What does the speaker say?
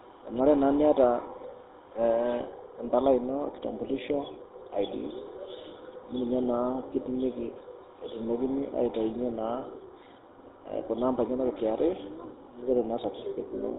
Enare naa niyata, ee empalai ino cs[kitambulisho]cs cs[ID]cs amuu ninye naa kitumikie etumokini aitaunye naa ee kunaambai inono ekra neeku naa ore cs[certificate]cs ino.